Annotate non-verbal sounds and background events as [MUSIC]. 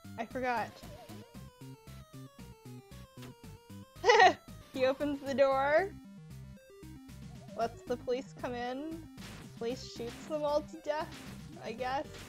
I forgot. [LAUGHS] he opens the door lets the police come in. Police shoots them all to death, I guess.